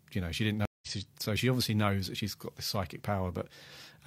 you know she didn't know anything so she obviously knows that she's got this psychic power but